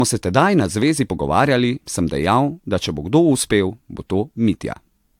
se tedaj na zvezi pogovarjali, sem dejal, da če bo kdo uspel, bo to Mitja.